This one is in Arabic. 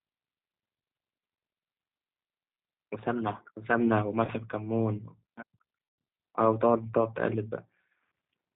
وسمنة وسمنة وملح بكمون او تقعد تقعد تقلب بقى